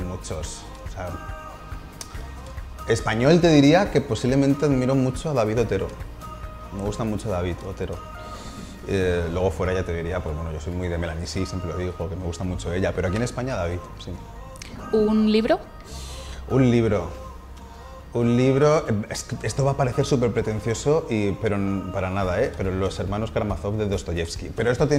muchos. O Español te diría que posiblemente admiro mucho a David Otero. Me gusta mucho David Otero. Eh, luego fuera ya te diría, pues bueno, yo soy muy de Melanie sí, siempre lo digo, que me gusta mucho ella, pero aquí en España David, sí. ¿Un libro? Un libro. Un libro, esto va a parecer súper pretencioso, y, pero para nada, ¿eh? pero Los hermanos Karamazov de Dostoyevsky. Pero esto tiene,